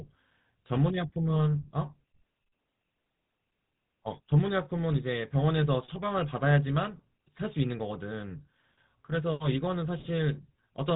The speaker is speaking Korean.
전문 의약품은 어? 어 전문 의약품은 이제 병원에서 처방을 받아야지만 살 수 있는 거거든. 그래서 이거는 사실 어떤